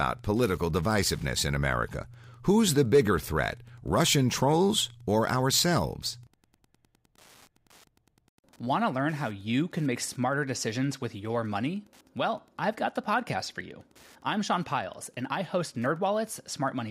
about political divisiveness in America. Who's the bigger threat, Russian trolls or ourselves? Want to learn how you can make smarter decisions with your money? Well, I've got the podcast for you. I'm Sean Pyles, and I host NerdWallet's Smart Money